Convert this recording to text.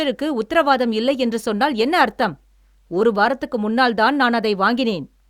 மிக்சருக்கு உத்தரவாதம் இல்லை என்று சொன்னால் என்ன அர்த்தம்? ஒரு வாரத்துக்கு முன்னால்தான் நான் அதை வாங்கினேன்!